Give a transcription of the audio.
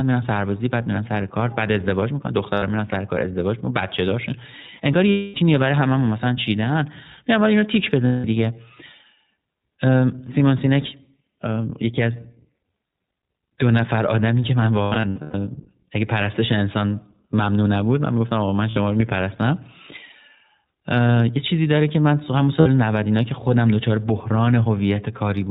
میرن سربازی بعد میرن سر کار بعد ازدواج میکنن دخترا میرن سر کار ازدواج میکنن بچه دارشن انگار یه روتین برای هممون مثلا چیدن میام اینو تیک بزنی دیگه سیمون سینک یکی از دو نفر آدمی که من واقعا اگه پرستش انسان ممنون نبود من میگفتم آقا من شما رو میپرستم یه چیزی داره که من همون سال 90 اینا که خودم دچار بحران هویت کاری